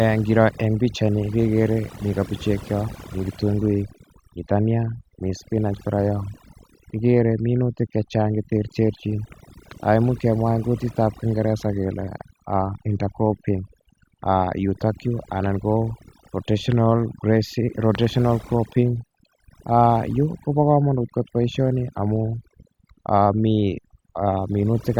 Ngiro eng' pichaini kekere ni kabechek yo, mi kitunguik, mi dania, mi spianch kora yo. Kikere minutik che chang' che terterchin. Imuch kemwa eng' kutit ap kingeresa kele inter cropping yutakyu anan ko rotational cropping. Yu ko pa kamanut kot poishoni amu mi minutik